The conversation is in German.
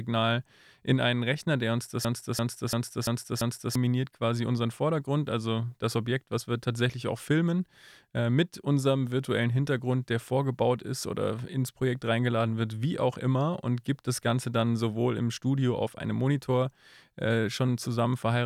in einen Rechner, der uns das kombiniert quasi unseren Vordergrund, also das Objekt, was wir tatsächlich auch filmen, äh, mit unserem virtuellen Hintergrund, der vorgebaut ist oder ins Projekt reingeladen wird, wie auch immer und gibt das Ganze dann sowohl im Studio auf einem Monitor äh, schon zusammen verheiratet